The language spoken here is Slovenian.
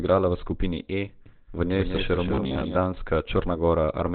igrala v skupini E, v njej so še Romunija, Danska, Črna gora,